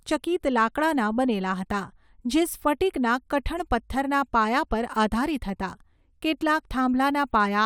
ચકચકિત લાકડાના બનેલા હતા, જે સ્ફટિકના કઠણ પથ્થરના પાયા પર આધારીત હતા. કેટલાક થાંભલાના પાયા